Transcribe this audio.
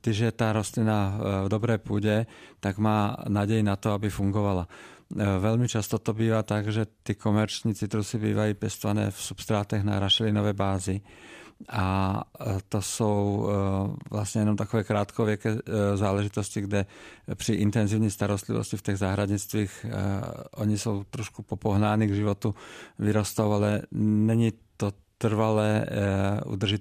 když je ta rostlina v dobré půdě, tak má naději na to, aby fungovala. Velmi často to bývá tak, že ty komerční citrusy bývají pěstované v substrátech na rašelinové bázi a e, to jsou e, vlastně jenom takové krátkověké e, záležitosti, kde při intenzivní starostlivosti v těch zahradnictvích oni jsou trošku popohnáni k životu, vyrostou, ale není trvale eh,